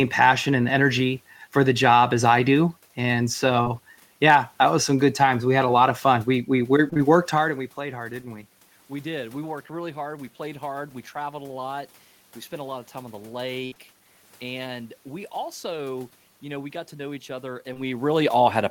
passion and energy for the job as I do. And so, yeah, that was some good times. We had a lot of fun. We we we worked hard and we played hard, didn't we? We did. We worked really hard. We played hard. We traveled a lot. We spent a lot of time on the lake. And we also, you know, we got to know each other and we really all had a